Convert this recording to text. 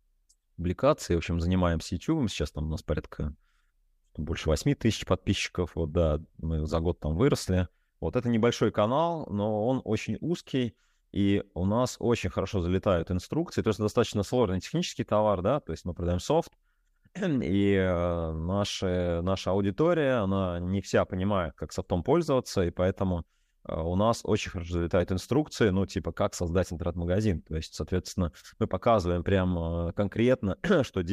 публикации. В общем, занимаемся YouTube. Сейчас там у нас порядка больше 8 тысяч подписчиков. Вот, да, мы за год там выросли. Вот это небольшой канал, но он очень узкий, и у нас очень хорошо залетают инструкции. То есть достаточно сложный технический товар, да, то есть мы продаем софт, и э, наша наша аудитория, она не вся понимает, как софтом пользоваться, и поэтому а, у нас очень хорошо залетают инструкции, ну, типа, как создать интернет-магазин. То есть, соответственно, мы показываем прям а, конкретно, что